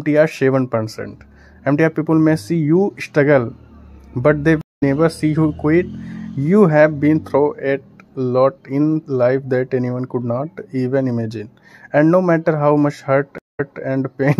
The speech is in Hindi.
T R seven percent M T R people may see you struggle but they never see you quit you have been throw at lot in life that anyone could not even imagine. And no matter how much hurt and pain